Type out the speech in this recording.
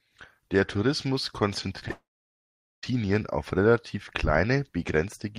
Der Tourismus konzentriert Argentinien auf relativ kleine, begrenzte